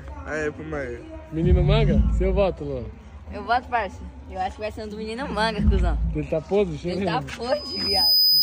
Aí, pro Maia. Menino manga? Seu voto, Luan. Eu voto, parça. Eu acho que vai ser um do menino manga, cuzão. Ele tá podre, chega. Ele tá podre, viado.